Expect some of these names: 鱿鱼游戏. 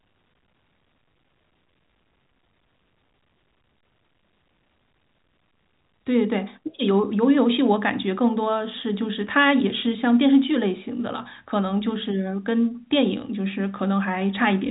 对对对，那个游鱿鱼游戏我感觉更多是就是它也是像电视剧类型的了，可能就是跟电影就是可能还差一点